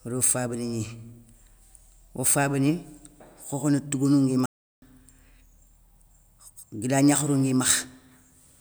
odo faba ni gni. Ofabani, khokhona tougounou nŋi guida gnakharou nŋi makha